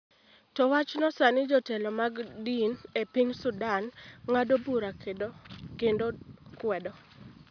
To wachno sani jotelo mag din e piny Sudan ng’ado bura kendo kwedo.